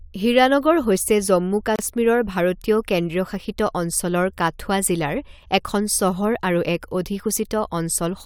হীৰানগৰ হৈছে জম্মু কাশ্মীৰৰ ভাৰতীয় কেন্দ্ৰীয় শাসিত অঞ্চলৰ কাঠুৱা জিলাৰ এখন চহৰ আৰু এক অধিসূচিত অঞ্চল